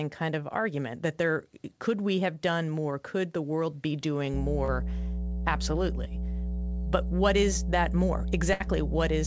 kind of argument that there could we have done more? Could the world be doing more? Absolutely but what is that more? Exactly what is that